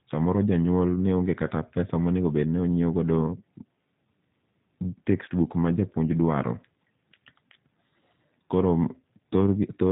samoro janyuol neonge' kata pesa monigo bed no onyiewo godo textbook ma japuonj dwaro, koro thoro